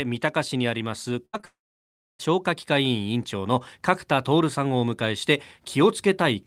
三鷹市にあります角消化器科医院院長の角田徹さんをお迎えして気をつけたい